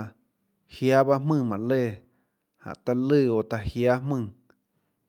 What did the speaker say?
jiáâ bahâ jmùnã mánhå léã jáhå taã lùã oã taã jiáâ jmùnã